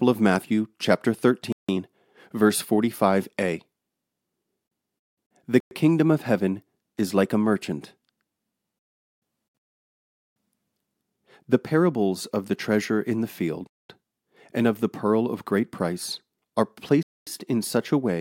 of Matthew, chapter 13, verse 45a. The kingdom of heaven is like a merchant. The parables of the treasure in the field and of the pearl of great price are placed in such a way